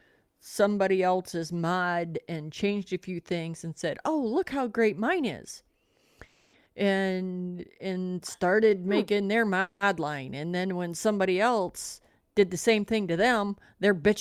somebody else's mod and changed a few things and said, "Oh, look how great mine is." And and started hmm. making their mod line and then when somebody else did the same thing to them, they're bitching